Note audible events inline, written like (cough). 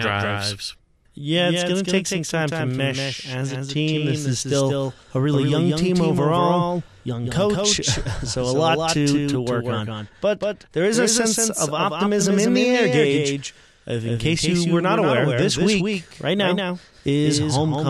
out drives. Yeah, it's going to take some time to mesh as a team. This is still a really young team overall young coach. (laughs) so a lot to to work on. But there is a sense of optimism in the air, Gage. If in case you were not aware, this week, right now, is